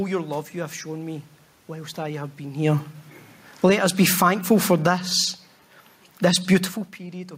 your love you have shown me whilst I have been here. Let us be thankful for this, this beautiful period